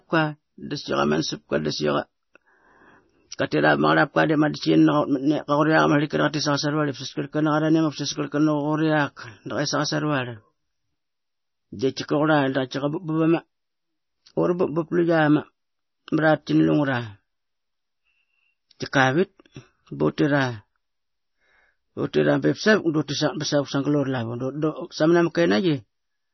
qa di saiyi qa mansap qa da tira pa ma qrlap qa ip ba qa qut iuk ama sirlitka da qa mit saqa saruarl. Saiyi nani qa ranimaq ip sasqarl qa qut iak da qet saga saruarl da tkiqa rauqurla da tkiqa ura bupbup luia marat qi lungra. Tkiqavit bu tira utira dip savuk sagal ura lavu samna ma kenaiqi